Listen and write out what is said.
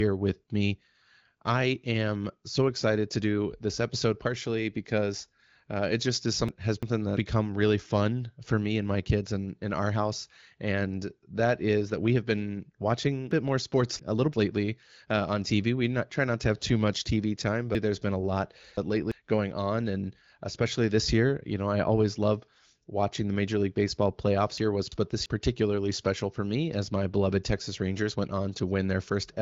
here with me. I am so excited to do this episode, partially because uh, it just is something that has become really fun for me and my kids and in our house. And that is that we have been watching a little bit more sports lately uh, on TV. We not, try not to have too much TV time, but lately there's been a lot going on. And especially this year, you know, I always love watching the Major League Baseball playoffs, but this year was particularly special for me as my beloved Texas Rangers went on to win their first